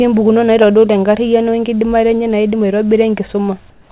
impikunot naitodolu enkarriyano wonkidimat enye naaidim aitobirra enkisuma.